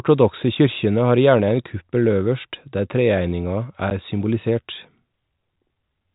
ortodokse kyrkjene har gjerne ein kuppel øverst, der treeininga er symbolisert.